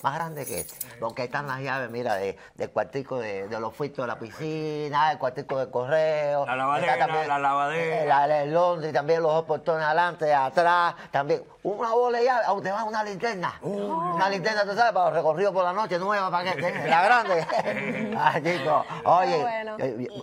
más grande que este. Porque están las llaves, mira, de, del cuartico de, los fuitos de la piscina, el cuartico de correo. La lavadera, la lavadera. La, de Londres, también los dos portones adelante, atrás, también. Una bola de llave, te va una linterna. Oh. una linterna, tú sabes, para los recorridos por la noche, nueva, para que la grande. ah, oye. Eh,